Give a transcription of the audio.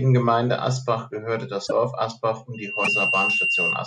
Gemeinde Asbach gehören das Dorf Asbach und die Häuser Bahnstation